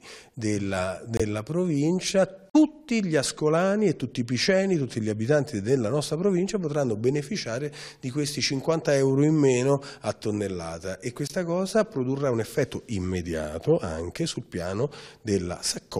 della, della provincia, tutti gli ascolani e tutti i piceni, tutti gli abitanti della nostra provincia potranno beneficiare di questi 50 euro in meno a tonnellata e questa cosa produrrà un effetto immediato anche sul piano della saccoccia